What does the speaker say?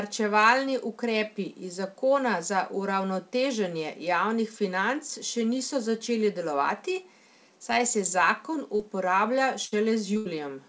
varčevalni ukrepi iz zakona za uravnoteženje javnih financ še niso začeli delovati, saj se zakon uporablja šele z julijem.